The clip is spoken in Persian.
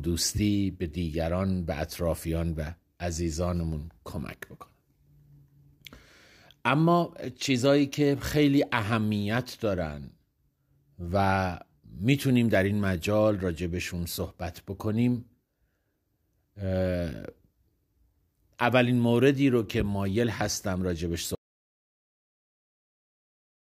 دوستی به دیگران به اطرافیان و عزیزانمون کمک بکنیم اما چیزایی که خیلی اهمیت دارن و میتونیم در این مجال راجبشون صحبت بکنیم اولین موردی رو که مایل هستم راجبش